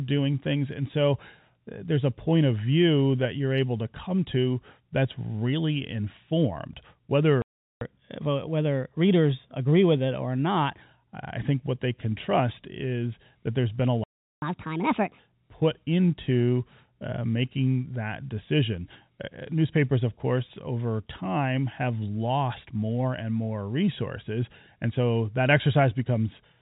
doing things. And so uh, there's a point of view that you're able to come to that's really informed. Whether uh, whether readers agree with it or not, I think what they can trust is that there's been a lot of time and effort put into uh, making that decision. Uh, newspapers, of course, over time have lost more and more resources. And so that exercise becomes